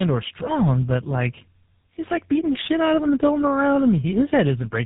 Sandor's strong, but like he's like beating the shit out of them and throwing them around, and he, his head isn't breaking